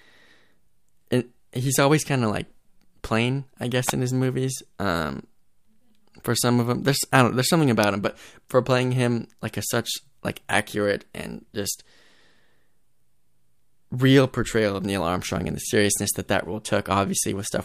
he's always kind of like plain, I guess, in his movies. Um, for some of them, there's I don't know, there's something about him, but for playing him like a such like accurate and just real portrayal of Neil Armstrong and the seriousness that that role took, obviously with stuff